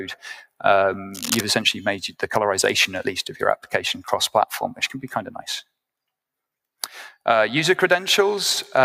um, you've essentially made the colorization, at least, of your application cross-platform, which can be kind of nice. Uh, user credentials